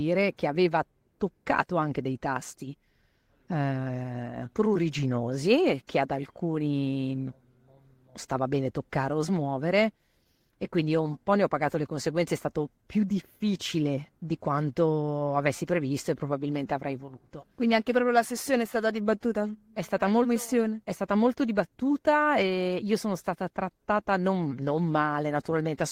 dire, che aveva toccato anche dei tasti eh, pruriginosi che ad alcuni stava bene toccare o smuovere e quindi io un po' ne ho pagato le conseguenze, è stato più difficile di quanto avessi previsto e probabilmente avrei voluto. Quindi anche proprio la sessione è stata dibattuta? È stata, molto, è stata molto, dibattuta e io sono stata trattata non, non male naturalmente,